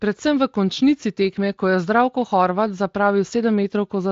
Predvsem v končnici tekme, ko je Zdravko Horvat zapravil sedemmetrovko za